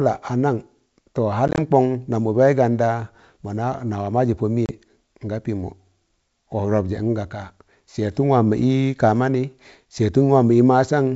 wụla anang? tọ halim kọng nam ọbịwaị ganda nawa mazị pọ mịyẹ. nga pịmọ wọrọpjẹ ngaka? sẹẹrtụm wam mọ i ka- manị, sẹẹrtụn wam i masan,